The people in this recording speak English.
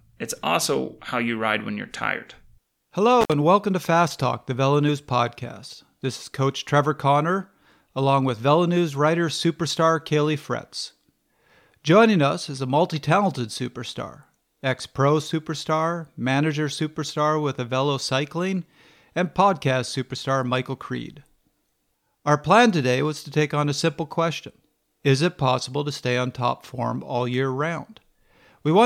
it's also how you ride when you're tired. Hello, and welcome to Fast Talk, the VeloNews podcast. This is Coach Trevor Connor, along with VeloNews writer superstar Caley Fretz. Joining us is a multi talented superstar, ex pro superstar, manager superstar with Aevolo Cycling, and podcast superstar Michael Creed. Our plan today was to take on a simple question Is it possible to stay on top form all year round? We